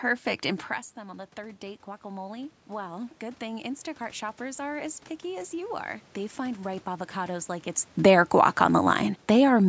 perfect impress them on the third date guacamole? Well, good thing Instacart shoppers are as picky as you are. They find ripe avocados like it's their guac on the line. They are